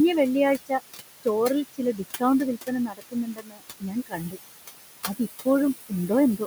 വെള്ളിയാഴ്ച സ്റ്റോറിൽ ചില ഡിസ്കൌണ്ട് വിൽപ്പന നടക്കുന്നുണ്ടെന്ന് ഞാൻ കണ്ടു. അതിപ്പോഴും ഉണ്ടോയെന്തോ!